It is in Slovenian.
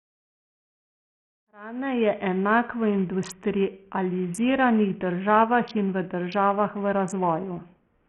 Delež odpadne hrane je enak v industrializiranih državah in v državah v razvoju.